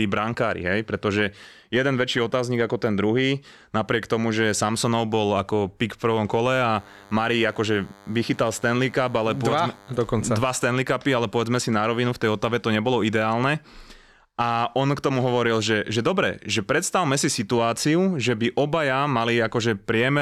brankári, hej, pretože jeden väčší otáznik ako ten druhý, napriek tomu, že Samsonov bol ako pick v prvom kole a Mari akože vychytal Stanley Cup, ale dva, povedzme, dokonca. dva Stanley Cupy, ale povedzme si na rovinu, v tej Otave to nebolo ideálne. A on k tomu hovoril, že, že dobre, že predstavme si situáciu, že by obaja mali akože